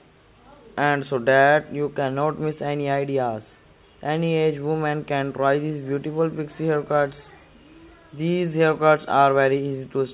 and so that you cannot miss any ideas any age woman can try these beautiful pixie haircuts these haircuts are very easy to